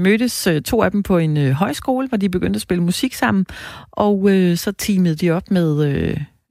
mødtes, uh, to af dem, på en uh, højskole, hvor de begyndte at spille musik sammen. Og uh, så teamede de op med